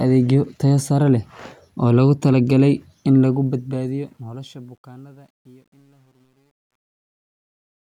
adeegyo tayo sare leh oo loogu talagalay in lagu badbaadiyo nolosha bukaannada iyo in la horumariyo caafimaadka guud ee